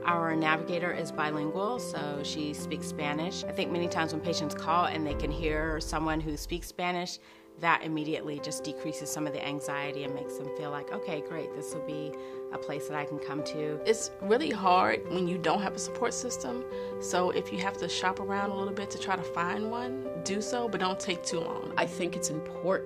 Our navigator is bilingual, so she speaks Spanish. I think many times when patients call and they can hear someone who speaks Spanish, that immediately just decreases some of the anxiety and makes them feel like, okay, great, this will be a place that I can come to. It's really hard when you don't have a support system. So if you have to shop around a little bit to try to find one, do so, but don't take too long. I think it's important,